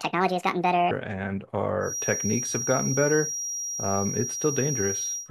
technology has gotten better and our techniques have gotten better. Um, it's still dangerous for